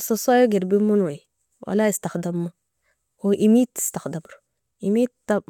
souyga gerbomonui, wala istakhdamo we imed istakhdamro imedta